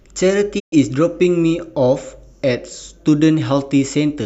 Charity IS dropping Me off At Student Health Centre